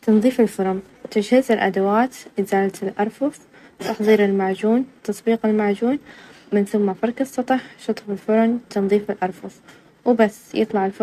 خطوات تركيب قطعة أثاث أساسية مثل الطاولة أو الخزانة، أول شي نحتاج تحظير أدوات المكونات ،بعدين نحتاج قراءة التعليمات ونجمع أجزاء، ونركبها على حسب التعليمات،